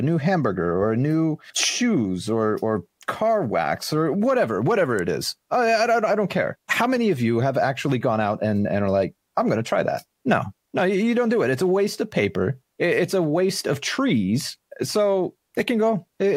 new hamburger or a new shoes or or car wax or whatever, whatever it is. I, I, I don't care. How many of you have actually gone out and, and are like, I'm going to try that? No, no, you don't do it. It's a waste of paper. It's a waste of trees. So it can go. It,